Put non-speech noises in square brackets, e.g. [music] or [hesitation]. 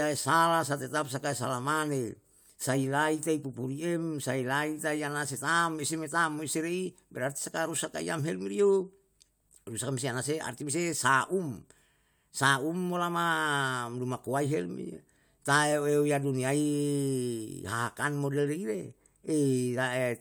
yae salah sa tetap sakae salah mane, sailai tei pupuriem, sailai tai anase tam esi me tam mo serei berarti saka rusa sai helu meri yo, rusam si anase arti me se saum, sa um molama lumakuwai helu me yo, tae euya duniyai hahakan model reire? [hesitation] ra'e